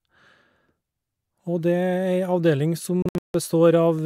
Og det er ei avdeling som består av...